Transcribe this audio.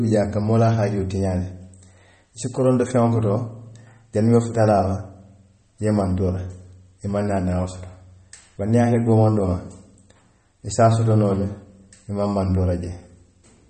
bi jee a ka moo la haajoo tiñaa le, i si koronto feŋo koto, janniŋ i be futa la a ma, i ye mantoora i maŋ naa neo soto, bari niŋ i ye a ke doomaŋ doomaŋ, i si a soto noo le, imaŋ mantoora jee